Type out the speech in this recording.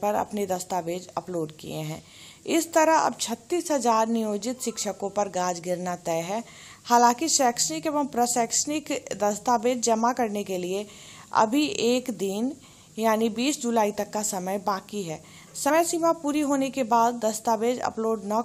पर अपने दस्तावेज अपलोड किए हैं इस तरह अब छत्तीस हजार नियोजित शिक्षकों पर गाज गिरना तय है हालांकि शैक्षणिक एवं प्रशैक्षणिक दस्तावेज जमा करने के लिए अभी एक दिन यानी 20 जुलाई तक का समय बाकी है समय सीमा पूरी होने के बाद दस्तावेज अपलोड न